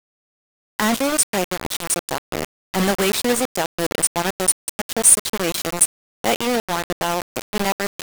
Angela was pregnant when she was abducted, and the way she was abducted is one of those potential situations that you are warned about, yet you never think